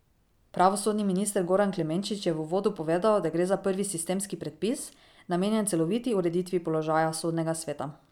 Pravosodni minister Goran Klemenčič je v uvodu povedal, da gre za prvi sistemski predpis, namenjen celoviti ureditvi položaja Sodnega sveta.